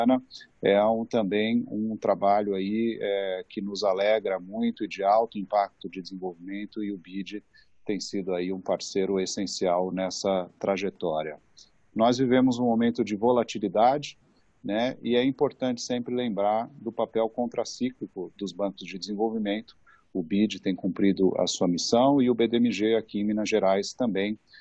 é um, também um trabalho aí é, que nos alegra muito e de alto impacto de desenvolvimento e o BID tem sido aí um parceiro essencial nessa trajetória. Nós vivemos um momento de volatilidade, né, e é importante sempre lembrar do papel contracíclico dos bancos de desenvolvimento. O BID tem cumprido a sua missão e o BDMG aqui em Minas Gerais também